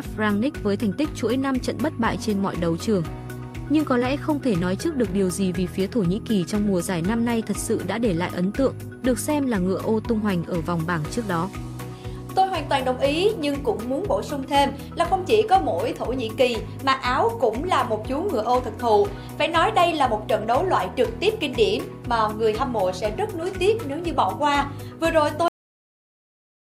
Rangnick với thành tích chuỗi 5 trận bất bại trên mọi đấu trường. Nhưng có lẽ không thể nói trước được điều gì vì phía Thổ Nhĩ Kỳ trong mùa giải năm nay thật sự đã để lại ấn tượng, được xem là ngựa ô tung hoành ở vòng bảng trước đó hoàn toàn đồng ý nhưng cũng muốn bổ sung thêm là không chỉ có mỗi Thổ Nhĩ Kỳ mà Áo cũng là một chú ngựa ô thực thụ. Phải nói đây là một trận đấu loại trực tiếp kinh điển mà người hâm mộ sẽ rất nuối tiếc nếu như bỏ qua. Vừa rồi tôi cán